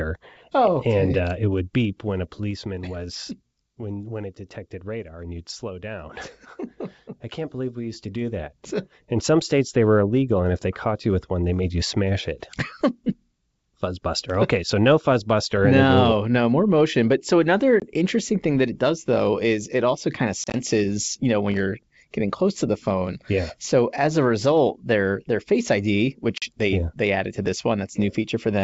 Oh, okay. and uh, it would beep when a policeman was when when it detected radar, and you'd slow down. I can't believe we used to do that. In some states, they were illegal, and if they caught you with one, they made you smash it. Fuzzbuster. Okay, so no Fuzzbuster. no, no more motion. But so another interesting thing that it does though is it also kind of senses, you know, when you're getting close to the phone. Yeah. So as a result, their their Face ID, which they yeah. they added to this one, that's a new feature for them,